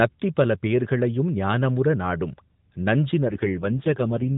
நத்திபல பேர்களையும் ஞானமுற நாடும் நஞ்சினர்கள் வஞ்சக